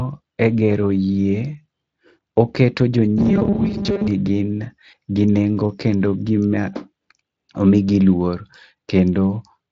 e gero yie, oketo jonyiewo winjo ni gin gi nengo kendo gi omigi luor kendo